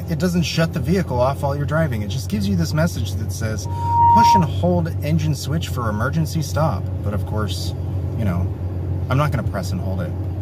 it doesn't shut the vehicle off while you're driving. It just gives you this message that says, push and hold engine switch for emergency stop. But of course, you know, I'm not gonna press and hold it.